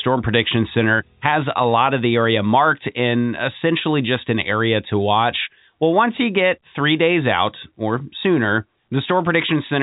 Storm Prediction Center has a lot of the area marked in essentially just an area to watch. Well, once you get three days out or sooner, the Storm Prediction Center